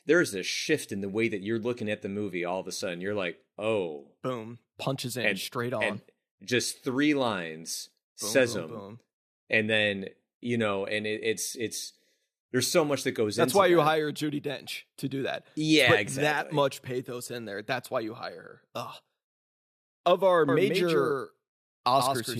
there's a shift in the way that you're looking at the movie. All of a sudden, you're like, "Oh, boom!" Punches in and, straight on. just three lines boom, says boom, them, boom. and then you know, and it, it's it's there's so much that goes. That's why you that. hire Judi Dench to do that. Yeah, Put exactly. That much pathos in there. That's why you hire her. Ugh. Of our major Oscars